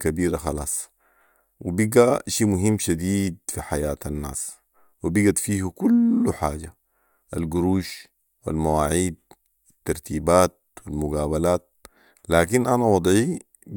كبيره خلاص وبقي شي مهم شديد في حياه الناس وبقت فيه كل حاجه، القروش والمواعيد والترتيبات والمقابلات لكن انا وضعي